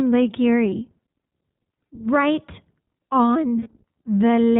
Lake Erie, right on the